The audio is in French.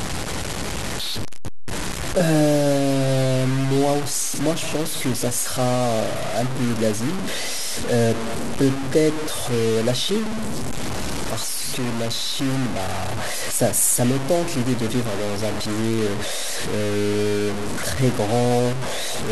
Euh, moi aussi, moi je pense que ça sera un pays de l'Asie, Euh, peut-être euh, la Chine, parce que la Chine, bah, ça, ça me tente l'idée de vivre dans un pays euh, euh, très grand,